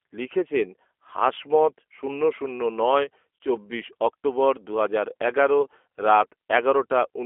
লিখেছেন হাসমত শূন্য শূন্য নয় , চব্বিশ অক্টোবর, দুহাজার এগারো, রাত এগারোটা